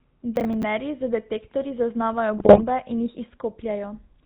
Deminerji z detektorji zaznavajo bombe in jih izkopljejo.